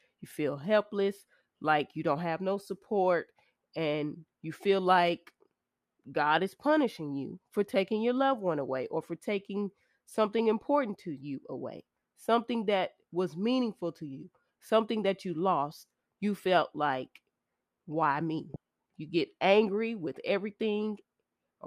You feel helpless, like you don't have no support and you feel like God is punishing you for taking your loved one away or for taking something important to you away, something that was meaningful to you, something that you lost, you felt like, why me? You get angry with everything